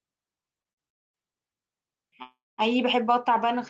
أي بحب أقطع بقى